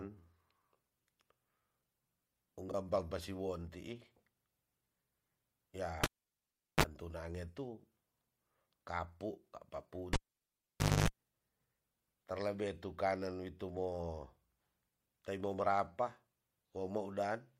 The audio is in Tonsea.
ungka pa pasi wonti ya tentu nange tu kapu kapa punti terlebe tu kanen witu wo taimo meraopa wo mou dan